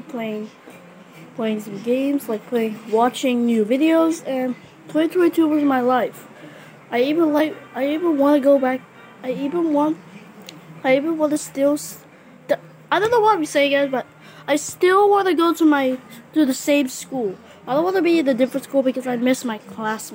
playing playing some games, like playing, watching new videos, and 2022 was my life. I even like, I even want to go back. I even want, I even want to still. I don't know what I'm saying, guys, but I still want to go to my to the same school. I don't want to be in a different school because I miss my classmate.